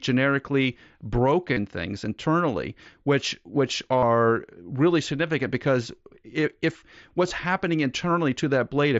generically broken things internally, which which are really significant because if, if what's happening internally to that blade, if